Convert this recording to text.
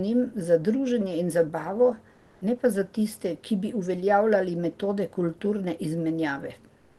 za druženje in zabavo, ne pa za tiste, ki bi uveljavljali metode kulturne izmenjave.